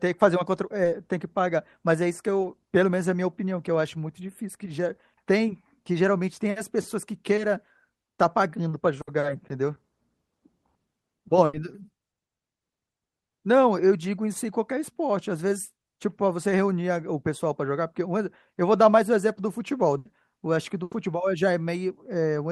tem que fazer uma contra... é, tem que pagar. Mas é isso que eu, pelo menos é a minha opinião, que eu acho muito difícil, que já tem, que geralmente tem as pessoas que queira tá pagando para jogar, entendeu? Bom, Não, eu digo em si qualquer esporte. Às vezes, tipo, pra você reunir a- o pessoal para jogar, porque um ex- eu vou dar mais o exemplo do futebol, né? Eu acho que do futebol já é meio é, um